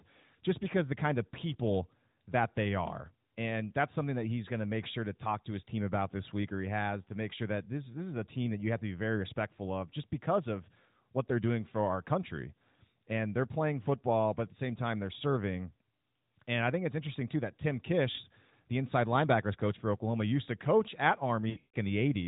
just because the kind of people that they are and that's something that he's going to make sure to talk to his team about this week or he has to make sure that this this is a team that you have to be very respectful of just because of what they're doing for our country and they're playing football but at the same time they're serving and I think it's interesting too that Tim Kish the inside linebackers coach for Oklahoma, used to coach at Army back in the 80s.